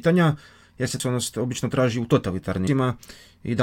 pitanja, jer se unisonost obično traži u totalitarnim porecima i